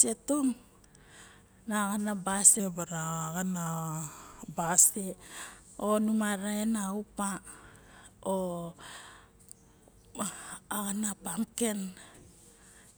tung na axan a basie o nu mara en a axan a pamken